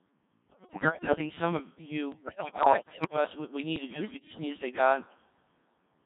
In fact, I think some of you, some of I, some of us what we need to do is we just need to say, God,